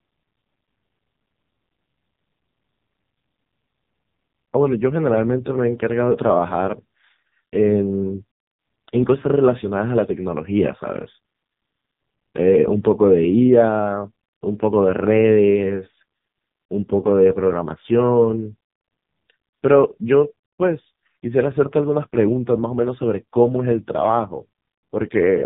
Ah, bueno, yo generalmente me he encargado de trabajar en, en cosas relacionadas a la tecnología, ¿sabes? eh, un poco de IA, un poco de redes, un poco de programación. Pero yo, pues, quisiera hacerte algunas preguntas más o menos sobre cómo es el trabajo, porque